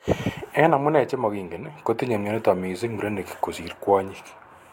Eng' amune chemakingen kotinye mionitok mising murenik kosir kwonyik